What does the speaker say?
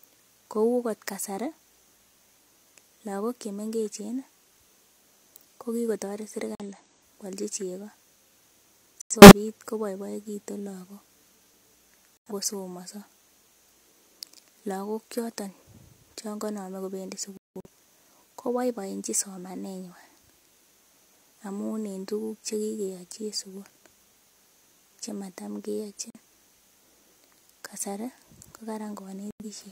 kou ot kasari lagok che mengechen ko kigotoret serkalit koalchi chego sikobit koboiboegitun lagok kosomonso, lagok choton chon konome kobendi sugul koboiboenchin somanenywan amun en tuguk che kigeyochi en sugul che matam keyochin kasari ko karan konetishet.